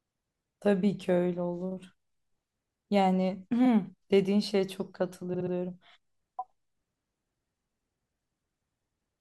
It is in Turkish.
Tabii ki öyle olur. Yani dediğin şeye çok katılıyorum.